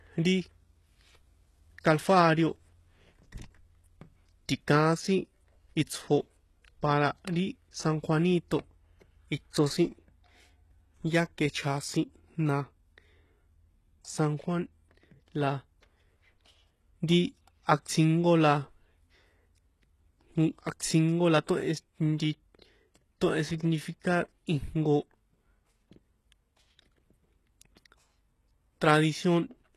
ri calfario ti̱kaán sin itsjo para ri san juanito ichro sin yá que chjasin na san juan la ri aczingo la nk to nti tóhen significar ijnko tradición.